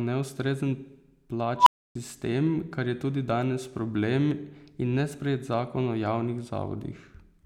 neustrezen plačni sistem, kar je tudi danes problem, in nesprejet zakon o javnih zavodih.